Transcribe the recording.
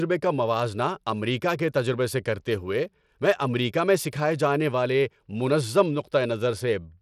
تجربے کا موازنہ امریکہ کے تجربے سے کرتے ہوئے، میں امریکہ میں سکھائے جانے والے منظم نقطہ نظر سے